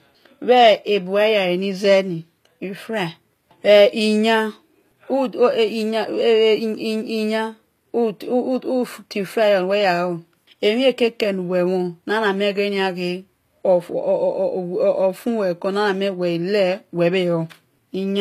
bhe ebu-weh yan ya e̱ niize ni e fry iya uti fry yor nu ivet yan ya o̱ emhre kebe nuweh mhon nuwe yan na mie wel wel le ovu wei ko